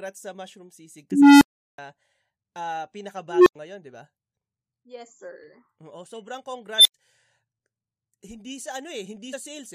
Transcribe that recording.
sa Mushroom Sisig sa uh, pinakabago ngayon, di ba? Yes, sir. Oh, sobrang congrats hindi sa ano eh, hindi sa sales